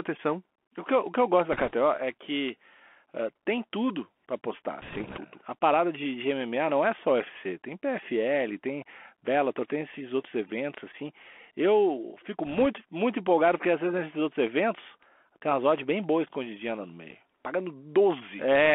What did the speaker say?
atenção. O que eu, o que eu gosto da KTO é que uh, tem tudo para postar, assim, tem né? tudo. A parada de, de, MMA não é só UFC, tem PFL, tem Bellator, tem esses outros eventos, assim. Eu fico muito, muito empolgado, porque às vezes nesses outros eventos tem umas odds bem boas escondidinhas no meio. Pagando 12. É,